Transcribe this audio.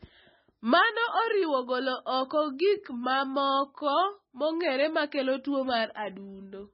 Mano oriwo golo oko gik mamoko mong'ere makelo tuwo mar adundo.